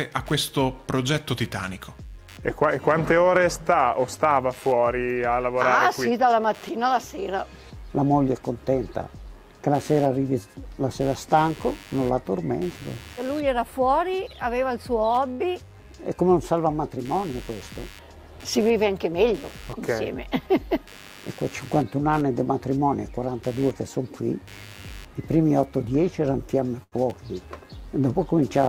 a questo progetto titanico. E, qua, e quante ore sta o stava fuori a lavorare? Ah qui? sì, dalla mattina alla sera. La moglie è contenta, che la sera arrivi la sera stanco, non la tormenti lui era fuori, aveva il suo hobby. È come un salvamatrimonio questo. Si vive anche meglio okay. insieme. e quei 51 anni di matrimonio e 42 che sono qui, i primi 8-10 erano fiamme e fuochi. E dopo cominciava